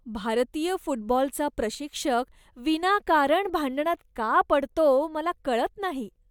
भारतीय फुटबॉलचा प्रशिक्षक विनाकारण भांडणात का पडतो मला कळत नाही.